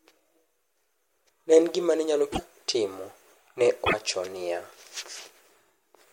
“Ne en gima ne nyalo timo”, nowacho niya.